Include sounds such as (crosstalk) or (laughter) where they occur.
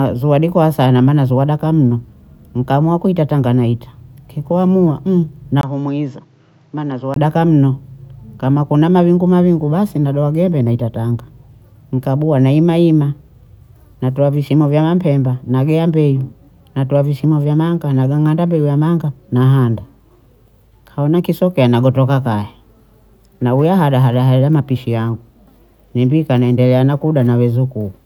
zuwadi kohowa sana maana zuwada ka numa nikaamua kuitatanga ita (hesitation) kikomuwa nahumwiza maana zuo wadaka nuna, kama kuna mawingu mawingi basi nadoha gemebe naita tangua, nkabuha nayimayima, natoa vishimbo vya hampenda nagea mbeyu, natoa vishimo vya manka, nabang'anda mbele wa manka, nahada nnkaona kisoke anagotoka kaya na huyo hada hada hada mapishi yangu nimpika nendelea na kuda na wezukuu